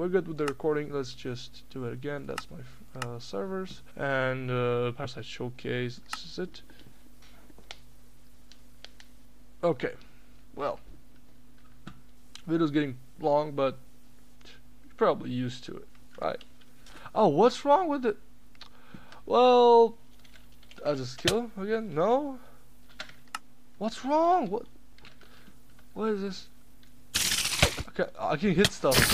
we're good with the recording. Let's just do it again. That's my uh, servers, and uh, Parasite Showcase. This is it. Okay, well, video's getting long, but you're probably used to it, right? Oh, what's wrong with it? Well, I just kill him again. No. What's wrong? What? What is this? Okay, I can hit stuff,